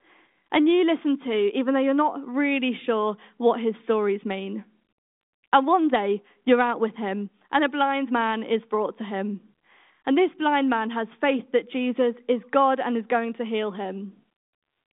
And you listen too, even though you're not really sure what his stories mean. And one day, you're out with him, and a blind man is brought to him. And this blind man has faith that Jesus is God and is going to heal him.